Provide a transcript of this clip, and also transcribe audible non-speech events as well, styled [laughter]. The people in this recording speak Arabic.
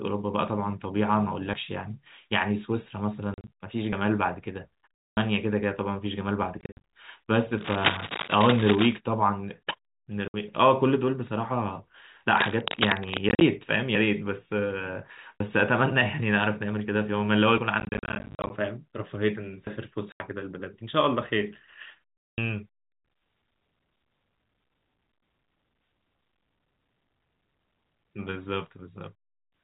أوروبا بقى طبعا طبيعة ما أقولكش يعني يعني سويسرا مثلا ما فيش جمال بعد كده ألمانيا كده كده طبعا ما فيش جمال بعد كده بس ف اه النرويج طبعا النرويج اه كل دول بصراحة لا حاجات يعني يا ريت فاهم يا ريت بس آه، بس اتمنى [laughs] يعني نعرف نعمل كده في يوم ما اللي هو يكون عندنا كده، او فاهم رفاهية إن نسافر فسحة كده البلد دي. ان شاء الله خير امم بالظبط بالظبط